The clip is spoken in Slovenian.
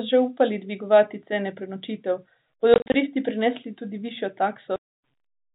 že upali dvigovati cene prenočitev, bodo turisti prenesli tudi višjo takso?